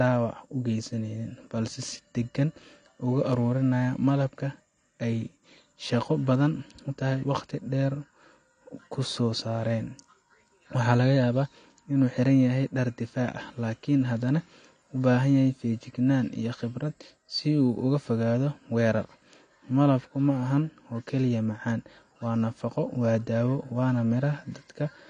dhaawac u geysaneynin, balse si deggan uga ururinaya malabka ay shaqo badan iyo waqti dheer ku soo saareen. Waxaa laga yaabaa inuu xiran yahay dhar difaac ah, laakiin haddana u baahan feejignaan iyo khibrad si uu uga fogaado weerar. Malabku ma aha oo kaliya macaan waa nafaqo, waa dawo, waana miraha dadaalka